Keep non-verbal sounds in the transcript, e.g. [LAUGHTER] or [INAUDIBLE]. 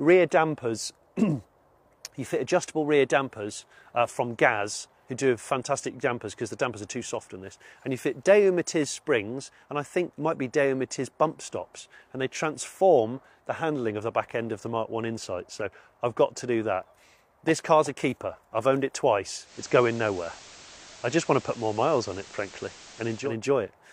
rear dampers. [CLEARS THROAT] you fit adjustable rear dampers uh, from Gaz who do fantastic dampers because the dampers are too soft on this. And you fit Deumitiz springs and I think might be Deumitiz bump stops and they transform the handling of the back end of the Mark 1 Insight. So I've got to do that. This car's a keeper. I've owned it twice. It's going nowhere. I just want to put more miles on it, frankly, and enjoy it.